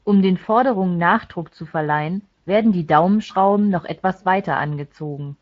Um den Forderungen Nachdruck zu verleihen, werden die Daumenschrauben noch etwas weiter angezogen.